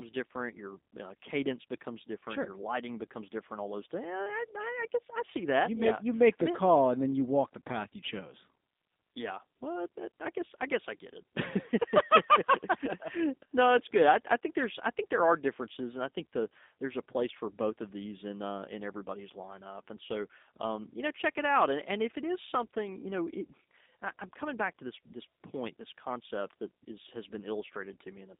different, your uh, cadence becomes different, sure. your lighting becomes different. All those things. I, eh, guess I see that. You yeah. make you make the I mean, call and then you walk the path you chose. Yeah. Well, I guess I guess I get it. no, it's good. I, I think there's I think there are differences, and I think the there's a place for both of these in uh, in everybody's lineup. And so, um, you know, check it out. And and if it is something, you know, it. I, am coming back to this this point, this concept that is has been illustrated to me in the